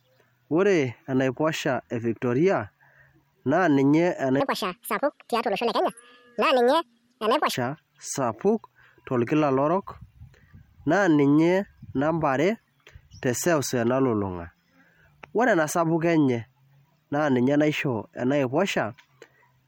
Ore enaiposha evictoria naa ninye enaiposha sapuk tiatua olosho le Kenya naa ninye enaiposha sapuk to nkilalo orok, naa ninye namba are te seuseu nalulunga. Ore ena sapuko enye naa ninye naisho ena aiposha